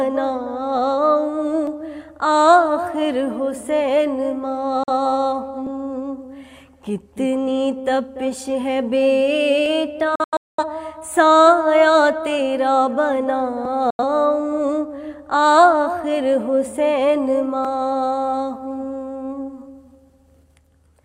बनाऊं आखिर हुसैन माँ कितनी तपिश है बेटा साया तेरा बनाऊं आखिर हुसैन माँ